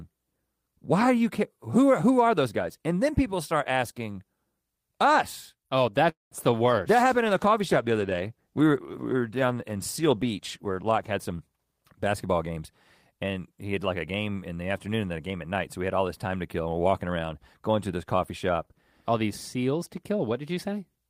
why do you care? Who are, who are those guys? And then people start asking us. Oh, that's the worst. That happened in the coffee shop the other day. We were, we were down in Seal Beach where Locke had some basketball games and he had like a game in the afternoon and then a game at night. So we had all this time to kill and we're walking around, going to this coffee shop. All these seals to kill? What did you say?